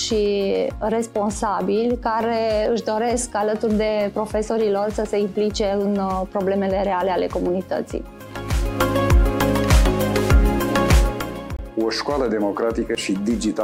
și responsabili care își doresc alături de profesorii lor să se implice în uh, problemele reale ale comunității. O școală democratică și digitală